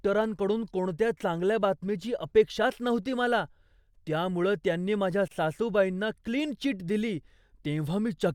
डॉक्टरांकडून कोणत्या चांगल्या बातमीची अपेक्षाच नव्हती मला, त्यामुळं त्यांनी माझ्या सासूबाईंना क्लीन चिट दिली तेव्हा मी